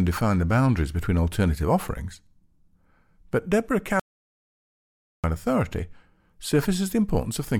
define the boundaries between alternative offerings, but Deborah Cadman Combined Authority surfaces the importance of